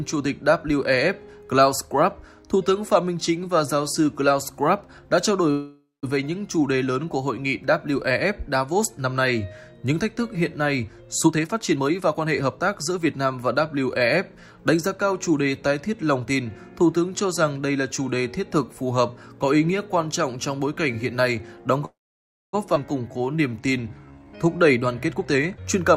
chủ tịch WEF Klaus Schwab, Thủ tướng Phạm Minh Chính và giáo sư Klaus Schwab đã trao đổi về những chủ đề lớn của hội nghị WEF Davos năm nay, những thách thức hiện nay, xu thế phát triển mới và quan hệ hợp tác giữa Việt Nam và WEF. Đánh giá cao chủ đề tái thiết lòng tin, Thủ tướng cho rằng đây là chủ đề thiết thực phù hợp, có ý nghĩa quan trọng trong bối cảnh hiện nay, đóng góp vào củng cố niềm tin, thúc đẩy đoàn kết quốc tế, truyền cảm